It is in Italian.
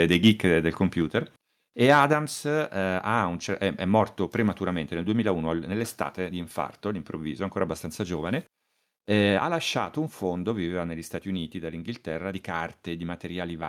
dei geek del computer. E Adams eh, un, è, è morto prematuramente nel 2001, nell'estate di infarto all'improvviso, ancora abbastanza giovane, eh, ha lasciato un fondo, viveva negli Stati Uniti dall'Inghilterra, di carte, di materiali